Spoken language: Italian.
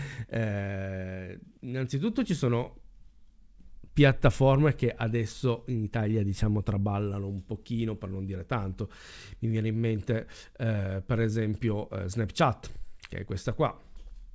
eh, innanzitutto ci sono piattaforme che adesso in Italia diciamo traballano un pochino per non dire tanto mi viene in mente eh, per esempio eh, Snapchat che è questa qua